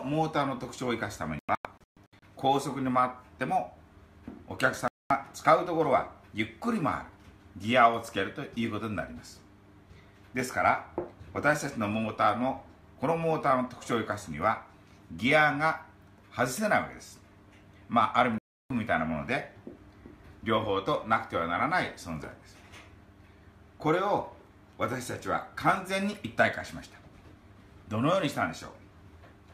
モーターの特徴を生かすためには高速に回ってもお客さが使うところはゆっくり回るギアをつけるということになりますですから私たちのモーターのこのモーターの特徴を生かすにはギアが外せないわけですまあある意味婦みたいなもので両方となくてはならない存在ですこれを私たちは完全に一体化しましたどのようにしたんでしょう